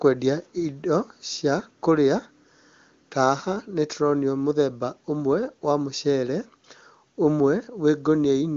kwendia indo cia kũrĩa, ta haha nĩtũronio mũthemba ũmwe wa mũcere, ũmwe wĩ ngunia-inĩ